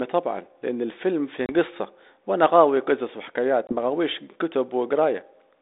طبعا، لأن الفيلم فيه جصة، وانا غاوي حصص وحكايات مغاويش كتب وجراية